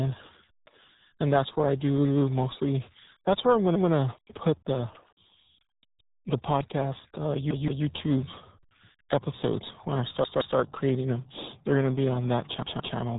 And that's where I do mostly, that's where I'm going to put the, the podcast, uh, YouTube episodes when I start creating them. They're going to be on that channel,